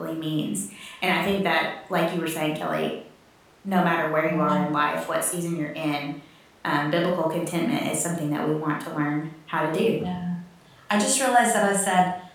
means and i think that like you were saying kelly no matter where you are in life what season you're in um, biblical contentment is something that we want to learn how to do yeah. i just realized that i said